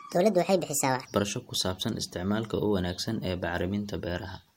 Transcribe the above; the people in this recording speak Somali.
Dawladdu waxay bixisaa waxbarasho ku saabsan isticmaalka ugu wanaagsan ee bacriminta beeraha.